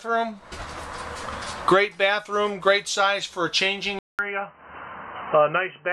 bathroom. Great bathroom, great size for a changing area. A nice